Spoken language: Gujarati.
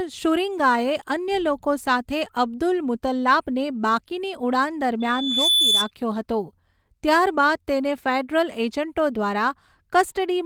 શુરીંગાએ અન્ય લોકો સાથે અબ્દુલ મુતલ્લાબને બાકીની ઉડાન દરમિયાન રોકી રાખ્યો હતો, ત્યારબાદ તેને ફેડરલ એજન્ટો દ્વારા કસ્ટડીમાં